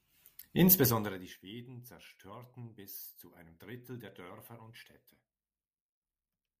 Insbesondere die Schweden zerstörten bis zu einem Drittel der Dörfer und Städte.